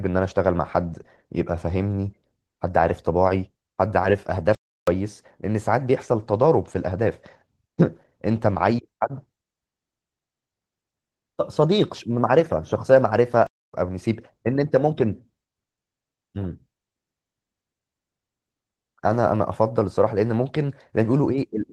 ان انا اشتغل مع حد يبقى فاهمني حد عارف طباعي حد عارف اهدافنا كويس لان ساعات بيحصل تضارب في الاهداف انت معي حد صديق ش- معرفة شخصية معرفة او نسيب ان انت ممكن مم. انا انا افضل الصراحة لان ممكن زي ما بيقولوا ايه